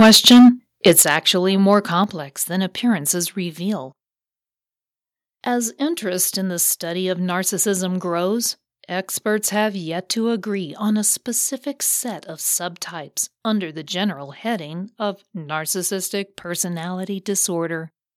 question, it's actually more complex than appearances reveal. As interest in the study of narcissism grows, experts have yet to agree on a specific set of subtypes under the general heading of narcissistic personality disorder.